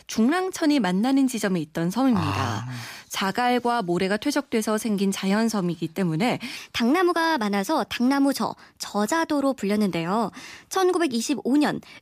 중랑천이 만나는 지점에 있던 섬입니다. 아. 자갈과 모래가 퇴적돼서 생긴 자연섬이기 때문에 당나무가 많아서 당나무저, 저자도로 불렸는데요. 1925년